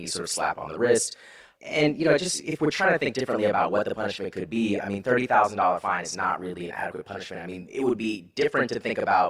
sort of slap on the wrist and you know just if we're trying to think differently about what the punishment could be i mean $30000 fine is not really an adequate punishment i mean it would be different to think about